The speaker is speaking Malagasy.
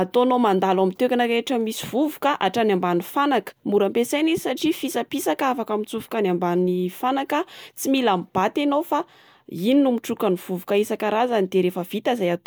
ataonao mandalo amin'ny toerana rehetra misy vovoka hatrany ambany fanaka. Mora ampiasaina izy satria fisapisaka afaka mitsofoka any ambanyfanaka. Tsy mila mibata enao fa iny no mitroka ny vovoka isankarazany. De rehefa vita izay